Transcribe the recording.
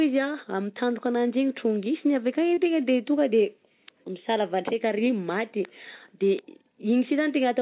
izy amin'ny tandrokananjy igny trongisiny avy akagny an-tegna de tonga de misalavantreka arÿ maty, de igny sy zany tegna